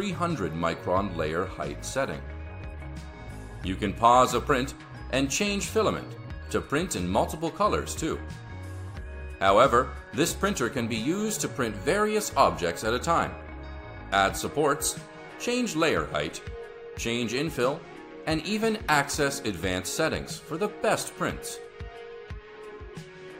300 micron layer height setting. You can pause a print and change filament to print in multiple colors too. However, this printer can be used to print various objects at a time. Add supports, change layer height, change infill, and even access advanced settings for the best prints.